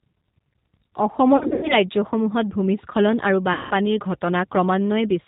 অসমৰ দৰে ৰাজ্যসমূহত ভূমিস্খলন আৰু বানপানীৰ ঘটনা ক্ৰমান্বয়ে